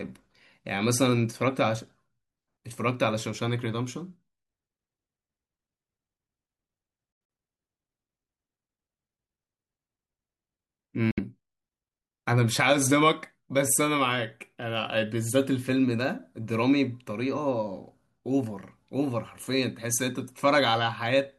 هتحبه يعني مثلا اتفرجت على ش... اتفرجت على شوشانك ريدمشن امم انا مش عايز اصدمك بس انا معاك انا بالذات الفيلم ده درامي بطريقه اوفر اوفر حرفيا تحس ان انت بتتفرج على حياه